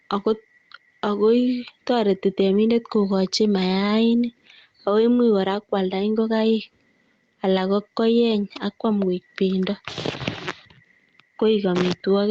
akoi toreti temindet kogochi mayainik, akoimuch kora kwalda ngokaik , alak koeny akwam koek bendo koek amitwogik